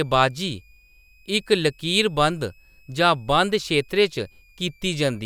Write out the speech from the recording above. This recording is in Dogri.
मुक्केबाजी इक लकीरबंद जां बंद क्षेत्रै च कीती जंदी